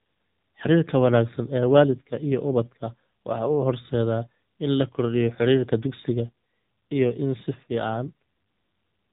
Xiriirka wanaagsan ee waalidka iyo ubadka waxa uu horseedaa in la kordhiyo xiriirka dugsiga iyo in si fiican